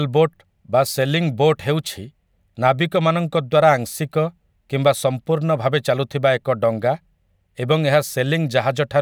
sailboat ବା sailing boat ହେଉଛି ନାବିକମାନଙ୍କ ଦ୍ୱାରା ଆଂଶିକ କିମ୍ବା ସମ୍ପୂର୍ଣ୍ଣ ଭାବେ ଚାଲୁଥିବା ଏକ ଡଙ୍ଗା ଏବଂ ଏହା ସେଲିଂ ଜାହାଜ